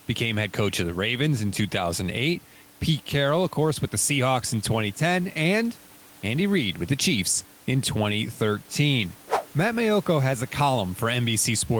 became head coach of the Ravens in 2008. Pete Carroll, of course, with the Seahawks in 2010. And Andy Reid with the Chiefs in 2013. Matt Maiocco has a column for NBC Sports